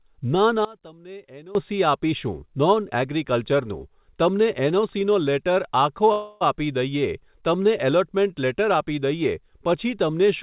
ના ના તમને એનઓસી આપીશું નોન એગ્રિકલ્ચરનું તમને એનઓસીનો લેટર આખો આપી દઈએ તમને અલૉટ્મેંટ લેટર આપી દઈએ પછી તમને